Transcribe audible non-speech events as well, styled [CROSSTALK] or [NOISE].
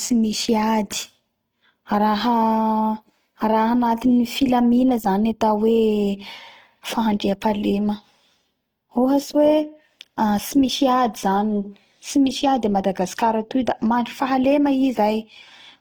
tsy misy ady raha raha anatiny filamina zany gnatao hoe fandriapahalema ohatsy hoe [HESITATION] aan tsy misy ady a Madagascar aty da mandry fahalema i zay